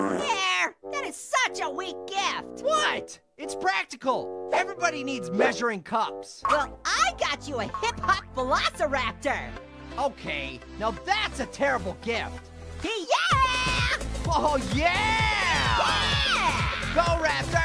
There! That is such a weak gift! What? It's practical! Everybody needs measuring cups! Well, I got you a hip hop velociraptor! Okay, now that's a terrible gift! Yeah! Oh, yeah! Yeah! Go, Raptor!